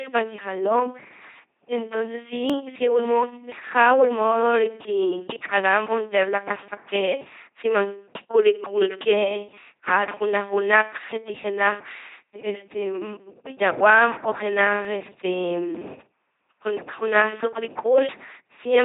pan kijaloom entonces si si wulmood jaa wulmood rikik'aram onteera la qa'sa taqee' si man kurik wulkee' ja'ar junaj wunaq je'tii jenaj este yawaab' o jenaj este junja suq rik'ux siempre